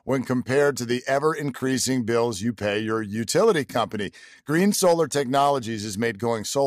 when compared to the ever increasing bills you pay your utility company. Green Solar Technologies has made going solar